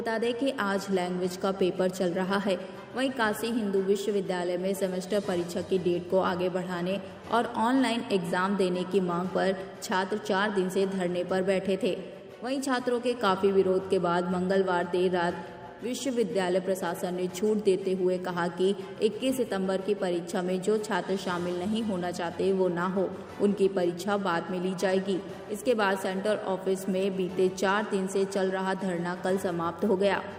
बता दें कि आज लैंग्वेज का पेपर चल रहा है वहीं काशी हिंदू विश्वविद्यालय में सेमेस्टर परीक्षा की डेट को आगे बढ़ाने और ऑनलाइन एग्जाम देने की मांग पर छात्र चार दिन से धरने पर बैठे थे वहीं छात्रों के काफ़ी विरोध के बाद मंगलवार देर रात विश्वविद्यालय प्रशासन ने छूट देते हुए कहा कि 21 सितंबर की परीक्षा में जो छात्र शामिल नहीं होना चाहते वो ना हो उनकी परीक्षा बाद में ली जाएगी इसके बाद सेंटर ऑफिस में बीते चार दिन से चल रहा धरना कल समाप्त हो गया